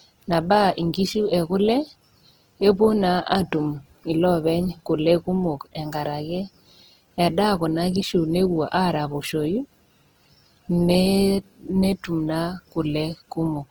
nabaa inkishu e kule, epuo naa iloopeny atum kule kumok enkaraki endaa Kuna kishu newuoi araposhoi, netum naa kule kumok.